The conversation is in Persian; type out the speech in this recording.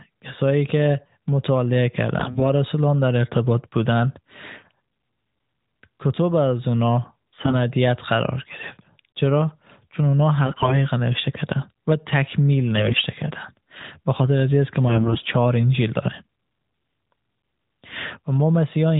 کسایی که مطالعه کردن با رسولان در ارتباط بودن کتب از اونا سندیت قرار گرفت چرا چون اونا حقایق نوشته کردن و تکمیل نوشته کردن به خاطر از است که ما امروز چهار انجیل داریم و ما مسیحا